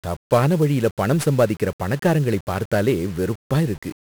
தப்பான வழியில பணம் சம்பாதிக்கிற பணக்காரங்களை பார்த்தாலே வெறுப்பா இருக்கு.